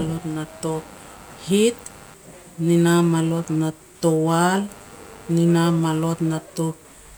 malot na tohit, nina malot na towal, nina malot na